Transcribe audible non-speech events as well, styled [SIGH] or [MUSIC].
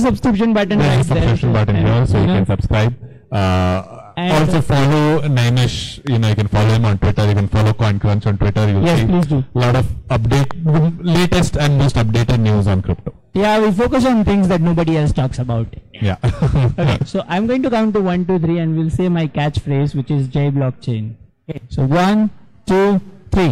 subscription button. There's right a subscription there. button here, so you uh-huh. can subscribe. Uh, and also follow Naimish. You know, you can follow him on Twitter. You can follow CoinCrunch on Twitter. You'll yes, see please do. A lot of update, latest and most updated news on crypto. Yeah, we focus on things that nobody else talks about. Yeah. [LAUGHS] okay, so I'm going to count to one, two, three, and we'll say my catchphrase, which is J blockchain. Okay. So one, two, three.